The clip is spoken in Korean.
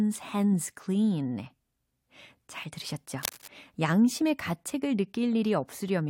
hands clean 잘 들으셨죠? 양심의 가책을 느낄 일이 없으려면